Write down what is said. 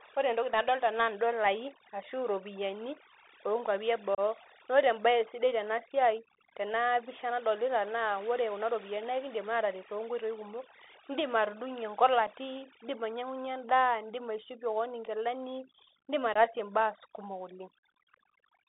ore entoki naadolta naa idolai ashu iropiyiani ok nkuapi eboo, ore ebaye sidai tena pisha nadolita, naa ore Kuna ropiyiani naa ekidim aataret too nkoitoi kumok, idim atudungie inkolati, idim ainyiang'unye edaa ,idim ainyiang'unye nkilani idim ataasie ibaa kumok oleng.